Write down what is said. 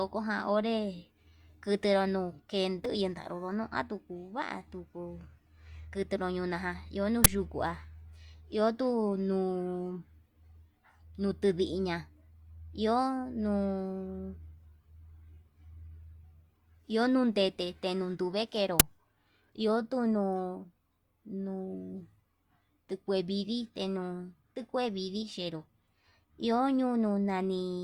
ján onré kutenru no'o kenuu kendañanro no'o atuku ján tukuu ketenro ñuña ján iho nuu yukua iho tuu nuu ndutudiña, iho nuu iho nundete teno'o nduve'e kenró iho tunuu nuu tukue vidii kenuu tuu kue vidii xhenró iho ñunuu nani.